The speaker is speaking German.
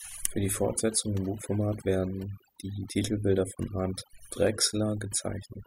Für die Fortsetzung im Buchformat werden die Titelbilder von Arndt Drechsler gezeichnet.